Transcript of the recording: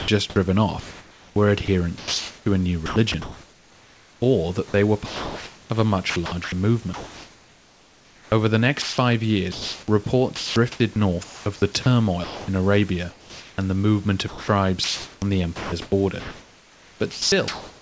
just driven off were adherents to a new religion, or that they were part of a much larger movement. Over the next five years, reports drifted north of the turmoil in Arabia and the movement of tribes on the empire's border. But still,